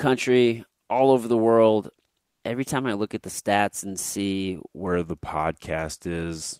country, all over the world. Every time I look at the stats and see where the podcast is,